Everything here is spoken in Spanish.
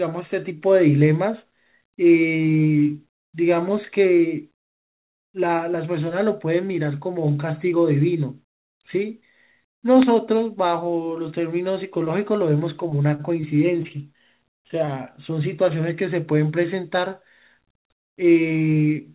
digamos, este tipo de dilemas. eh, digamos que la- las personas lo pueden mirar como un castigo divino, ¿sí? Nosotros, bajo los términos psicológicos, lo vemos como una coincidencia. O sea, son situaciones que se pueden presentar eh,